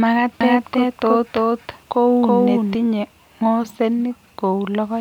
Makatet kotot kou netinye ng'osenik kouu logoyaat